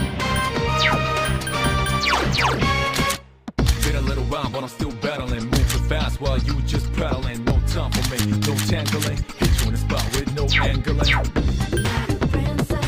little but I'm still battling. Moving fast while you just prattling. No time for me, no tangling. Hit you in the spot with no angling.